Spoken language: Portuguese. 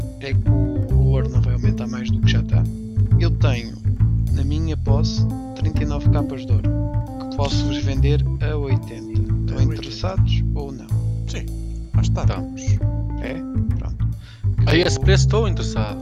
é que o, ouro não vai aumentar mais do que já está. Eu tenho na minha posse 39 capas de ouro que posso vos vender a 80. Estão é interessados 80. ou não? Sim, mas está. Estamos. É? Pronto. Que Aí eu... esse preço estou interessado.